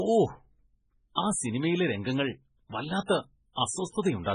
ഓഹ്! ആ സിനിമയിലെ രംഗങ്ങള്‍ വല്ലാത്ത അസ്വസ്ഥതയുണ്ടാക്കുന്നു.